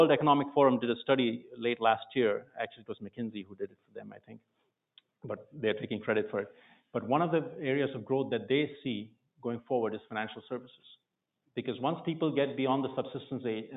World Economic Forum did a study late last year. Actually, it was McKinsey who did it for them, I think, but they're taking credit for it. But one of the areas of growth that they see going forward is financial services. Because once people get beyond the subsistence